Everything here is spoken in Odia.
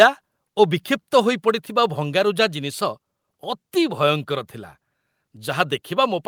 ଓ ବିକ୍ଷିପ୍ତ ହୋଇ ପଡ଼ିଥିବା ଭଙ୍ଗାରୁଜା ଜିନିଷ ଅତି ଭୟଙ୍କର ଥିଲା, ଯାହା ଦେଖିବା ମୋ